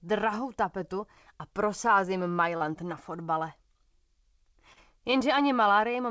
drahou tapetu a prosázím Mailand na fotbale. Jenže ani malárie